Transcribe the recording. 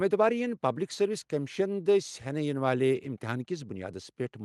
وۄمید وار یِن پبلِک سٔروِس کٔمِشن دٔسۍ ہٮ۪نہٕ یِنہٕ والہِ اِمتِحانکِس بُنیادس پٮ۪ٹھ